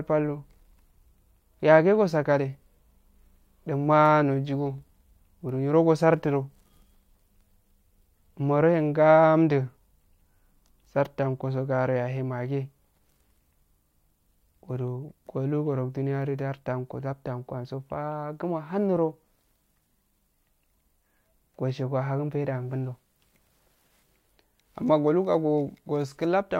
pal-pal atoh ya ageh go tsakaleh duma nojigo uhnu niro go gartudo umoheron gah ddu sarttuangogo garo ya ey mageh. uhru goh goro nduniya doh lap tuwango anso faguma har niro gushe guahagun faidda amma godu aghi goskka lapt